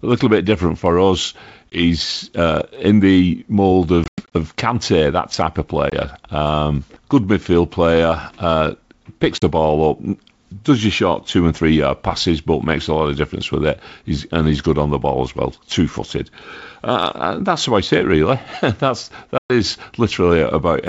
a little bit different for us. He's uh, in the mould of, of Kante, that type of player. Um, good midfield player, uh, picks the ball up, does your short two and three yard passes, but makes a lot of difference with it. He's, and he's good on the ball as well, two footed. Uh, that's how I say it, really. that's that is literally about